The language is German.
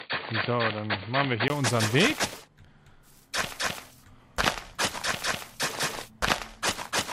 So, dann machen wir hier unseren Weg.